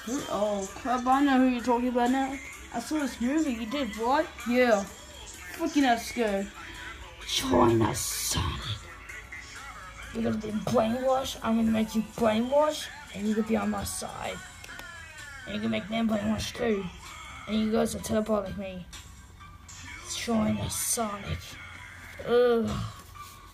Oh crap, I know who you're talking about now. I saw this movie, you did, right? Yeah. Fucking that's good. Join us, You're gonna be brainwashed, I'm gonna make you brainwashed, and you're gonna be on my side. And you're gonna make them brainwashed too. And you guys are teleporting like me. Join us, Sonic. Ugh.